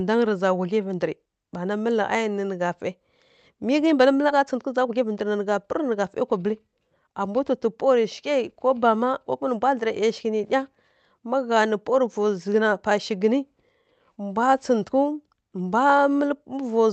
ndangǝ rǝ nǝ za gudlǝvǝ ndǝrǝ ɓa na mǝlǝ ayon rǝ nǝ gha fai. Mi ghǝi mban mǝlǝ gha pǝrǝ ndǝrǝ nǝ gha fai kwa bǝlǝ. A mbwi tutwi pawa rǝ shigha ko nǝ mbwa dlǝra ˈyashghǝ ɗya ma gha nǝ pawa rǝ va zughǝ na pa shigǝni, mbwa tsǝghǝtǝghǝw mbwa